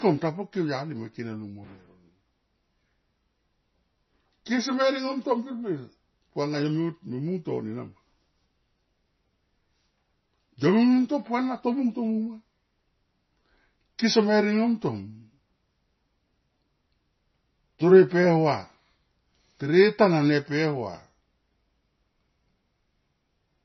ko ta poke au yali mo ike na lung mo leuro na. Ke seme ringom tom birbir puanga yome mung to ena ma yome mung to pua na tomung, tomung ma ke ringom tom tono e pe hua, tere tan ane pe hua